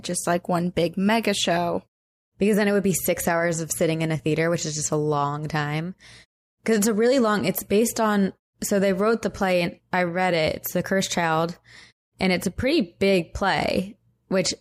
just like one big mega show because then it would be six hours of sitting in a theater, which is just a long time. Because it's a really long, it's based on, so they wrote the play and I read it. It's The Cursed Child, and it's a pretty big play, which